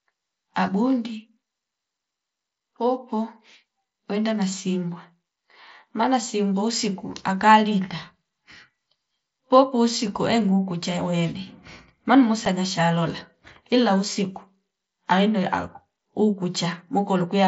abundi. popo, winda na simbwa maana simbu usiku akalinda popo usiku engu kuche wene manu musa gasha lola ila usiku aina yako ukucha muko lukiwa